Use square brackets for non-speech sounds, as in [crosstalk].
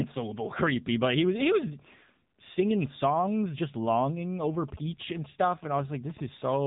cancelable [laughs] creepy, but he was he was singing songs, just longing over Peach and stuff, and I was like, this is so.